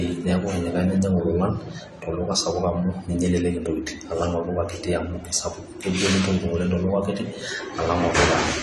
neeku enaikash nainyang'u intokitin tolduka sapuk amuu ninye elelek intokitin alang olduka kiti amu kisapuk, kegoli intokitin tolduka kiti alang olduka